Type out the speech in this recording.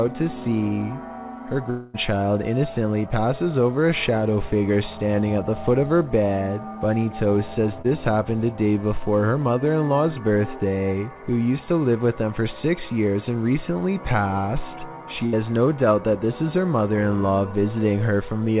to see. Her grandchild innocently passes over a shadow figure standing at the foot of her bed. Bunny Toast says this happened a day before her mother-in-law's birthday, who used to live with them for six years and recently passed. She has no doubt that this is her mother-in-law visiting her from the